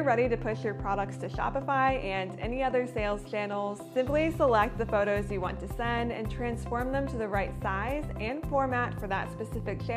ready to push your products to Shopify and any other sales channels, simply select the photos you want to send and transform them to the right size and format for that specific